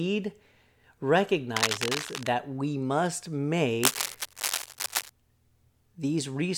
LEAD recognizes that we must make these